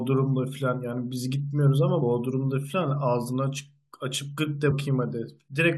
Bodrum'da filan yani biz gitmiyoruz ama Bodrum'da filan ağzını açık açıp gık de bakayım hadi. Direkt